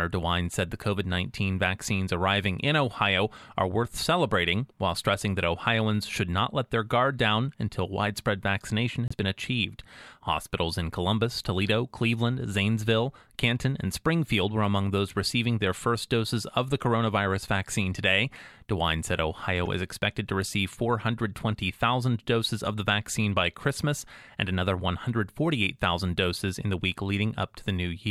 DeWine said the COVID 19 vaccines arriving in Ohio are worth celebrating while stressing that Ohioans should not let their guard down until widespread vaccination has been achieved. Hospitals in Columbus, Toledo, Cleveland, Zanesville, Canton, and Springfield were among those receiving their first doses of the coronavirus vaccine today. DeWine said Ohio is expected to receive 420,000 doses of the vaccine by Christmas and another 148,000 doses in the week leading up to the new